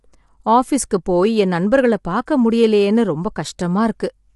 ஆஃபீஸ்க்கு போய் என் நண்பர்கள பாக்க முடியலையேன்னு ரொம்ப கஷ்டமா இருக்கு.